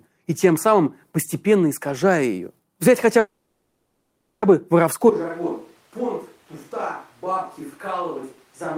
и тем самым постепенно искажая ее. Взять хотя бы воровской жаргон. Понт, туфта, бабки, вкалывать, заначка,